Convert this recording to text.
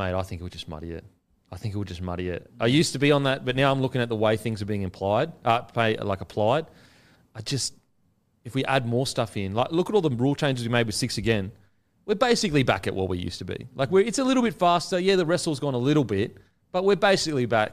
mate, I think it would just muddy it. I think it would just muddy it. I used to be on that, but now I'm looking at the way things are being implied, uh, like applied. I just, if we add more stuff in, like look at all the rule changes we made with six again, we're basically back at what we used to be. Like we're, it's a little bit faster. Yeah, the wrestle's gone a little bit, but we're basically back